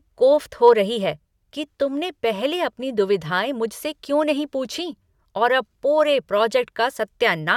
कोफ्त हो रही है कि तुमने पहले अपनी दुविधाएँ मुझसे क्यों नहीं पूछीं और अब पूरे प्रोजेक्ट का सत्यानाश